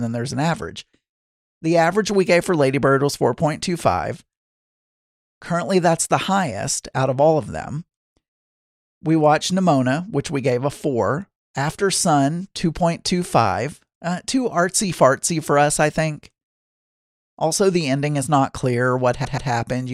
then there's an average. The average we gave for Ladybird was 4.25. Currently, that's the highest out of all of them. We watched Nimona, which we gave a 4. After Sun, 2.25. Uh, too artsy fartsy for us, I think. Also, the ending is not clear what happened. You